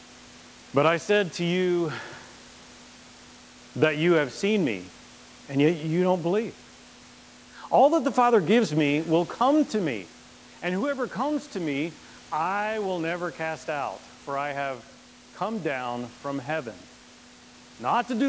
But I said to you that you have seen me, and yet you don't believe. All that the Father gives me will come to me, and whoever comes to me, I will never cast out, for I have come down from heaven not to do